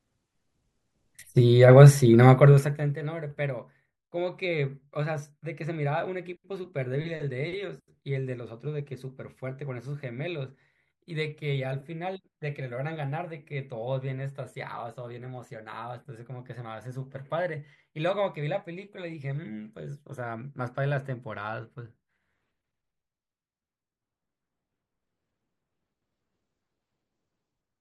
Sí, algo así, no me acuerdo exactamente el nombre, pero como que, o sea, s- de que se miraba un equipo súper débil el de ellos y el de los otros de que súper fuerte con esos gemelos y de que ya al final, de que le logran ganar, de que todos bien extasiados, todos bien emocionados, entonces como que se me hace súper padre. Y luego como que vi la película y dije, "Mm, pues, o sea, más padre las temporadas, pues,